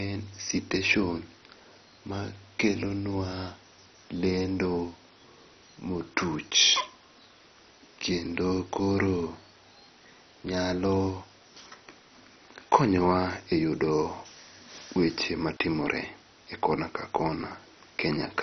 en siteshon makelo nwa lendo motuch, kendo koro nyalo konyowa e yudo weche matimore e kona ka kona Kenya